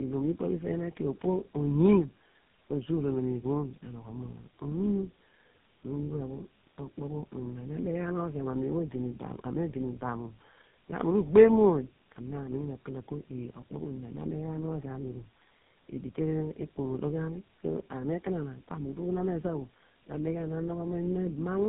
ilom ipa bho neseghe me ki bho poyiin azuruna meghoony anogho moyiin omo ibha bho po okpo lo ani ami adeghe anogho ma mem ami odi mibam adeghe gha anogho zani ma mem obho ami odi mibam bho, ami uru ughebh mooy